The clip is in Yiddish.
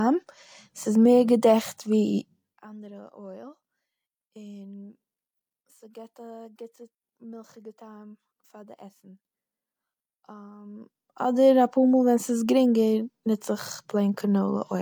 ס'איז מער געדעכט ווי אנדערע אויל, און ס'געבט א גוטע מילכיגע טעם פאר די עסן, אדער אפאר מאל ווען ס'איז גרינגער נוץ איך פלעין קאנאולע אויל.